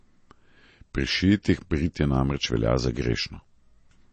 Pri šiitih britje namreč velja za grešno.